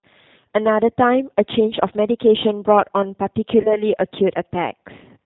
another time a change of medication brought on particularly acute attacks